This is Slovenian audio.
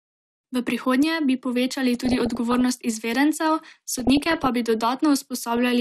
V prihodnje bi povečali tudi odgovornost izvedencev, sodnike pa bi dodatno usposabljali